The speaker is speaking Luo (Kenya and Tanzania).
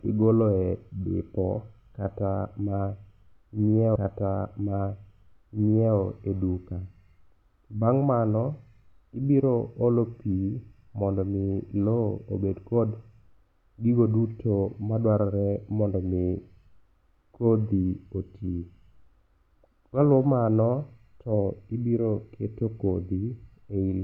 igolo e dipo kata ma inyieo e duka. Bang' mano ibiro olo pi mondo omi lowo obed kod gigo duto madwarore mondo omi kodhi oti. Maluo mano to ibiro keto kodhi e i